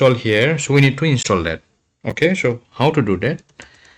installed here so we need to install that okay so how to do that